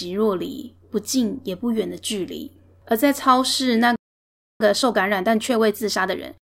若离，不近也不远的距离。而在超市那个受感染但却未自杀的人，